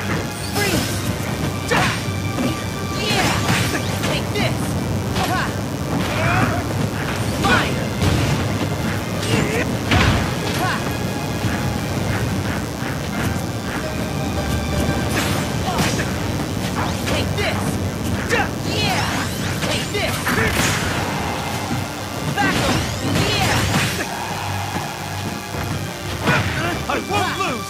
I won't